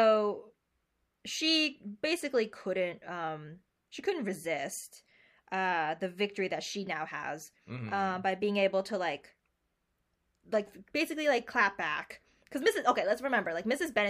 So she basically couldn't um she couldn't resist uh, the victory that she now has mm-hmm. um, by being able to like like basically like clap back because mrs okay let's remember like mrs bennet